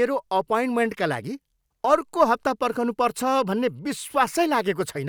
मेरो अपोइन्टमेन्टका लागि अर्को हप्ता पर्खनु पर्छ भन्ने विश्वासै लागेको छैन।